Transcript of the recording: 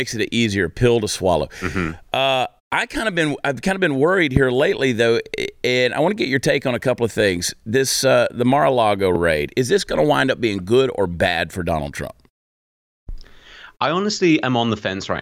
makes it an easier pill to swallow. Mm-hmm. Uh, I kind of been I've kind of been worried here lately though, and I want to get your take on a couple of things. This uh, the Mar-a-Lago raid is this going to wind up being good or bad for Donald Trump? I honestly am on the fence right